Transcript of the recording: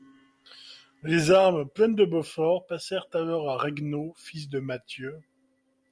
Les armes pleines de Beauffort passèrent alors à Regnaut, fils de Mathieu.